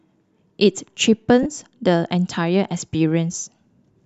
it cheapens the entire experience